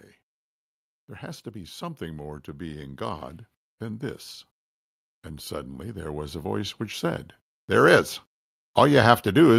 There has to be something more to being God than this. And suddenly there was a voice which said, There is. All you have to do